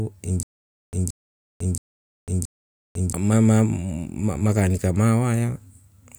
kwina